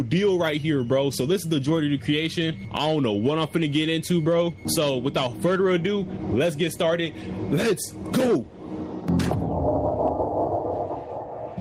deal right here, bro. So this is the Joy of Creation. I don't know what I'm finna get into, bro. So without further ado, let's get started. Let's go.